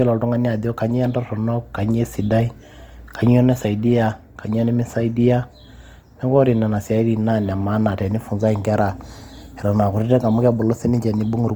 oltungani ajo kainyio entoronok , kainyioo esidai, kainyioo naisaidia , kainyioo nimisaidia . niaku ore nena siatin naa ine maana inkera eton aa kutitik amu kebulu sininche nibung